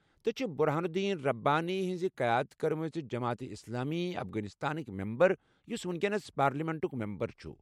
تہٕ چھِ بُرہان الدین رَبانی ہٕنٛز قیادت کٔرمٕژ جمعیت اسلامی افغانستانٕک مَمبر یُس وٕنکینَس پارلیمنٹُک مَمبر چھُ ۔